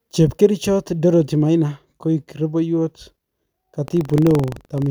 Chepkerichot Dorothy Maina koik rubewot Katibu Neo